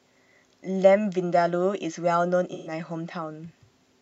Lamb Vindaloo IS Well known in My Hometown